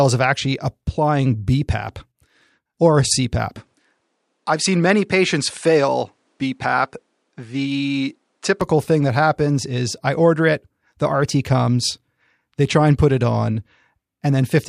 of actually applying BPAP or CPAP. I've seen many patients fail BPAP. The typical thing that happens is I order it, the RT comes, they try and put it on, and then 15